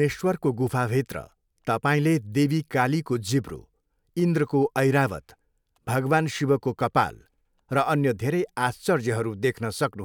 भुवनेश्वरको गुफाभित्र तपाईँले देवी कालीको जिब्रो, इन्द्रको ऐरावत, भगवान् शिवको कपाल र अन्य धेरै आश्चर्यहरू देख्न